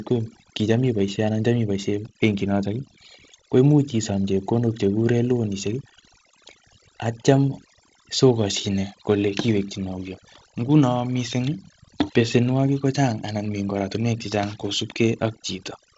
kitaam iboishen en bebgishek noton chegigureen lonishek atyaan ogoshine ile iwekyinii auu, ngunon mising iih besenwogik kochang anan mii artinweek chechang kosuub kee ak chito.